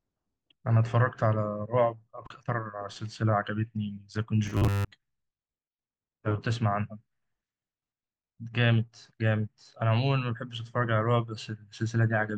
أنا اتفرجت على رعب أكتر سلسلة عجبتني ذا كونجورينج لو تسمع عنها جامد جامد انا عموما ما بحبش اتفرج على رعب بس السلسله دي